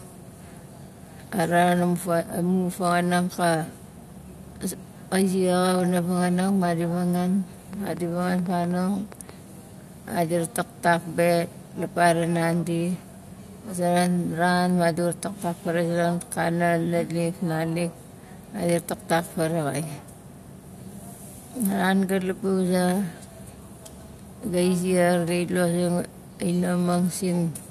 a ran amu fa- amu fawanang ka za- kai zi xa wana vanganang madi vangan madi vangan fanong madi rataktak be la paran nandi a ze- zonon ran madi wa taktak faraxai akana naalik, fnalik madi taktak faraxai aran ga laba uza, gai ziar gai lozang a inaxamang sin